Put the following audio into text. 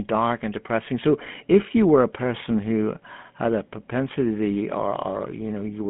dark and depressing. So if you were a person who had a propensity or, or you know, you